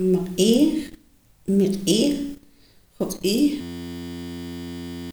man'iij miq'iij juq'iij